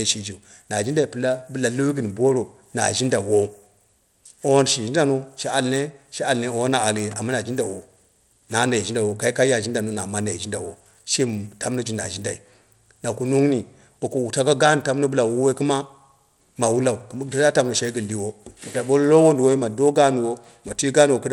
she jiu, na jindai bɨla lɨwi gɨn booro, she jindawo, nong shiji jindano, shi alle shi alle, ong na alwe, amma na jindawo, na ni ye jindawo kai ka ya jindano na na jindawo shimi tamno mi na jindai. Na kunungni bo ku taka gaan tamno bɨla wuwe kɨma ma wulai, kɨda tamno she gɨn lɨwo, ata woi lowo wunduwoi ma do gaanwo mu twii kɨda